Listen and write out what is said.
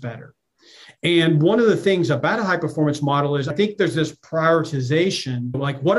better. And one of the things about a high performance model is I think there's this prioritization like, what are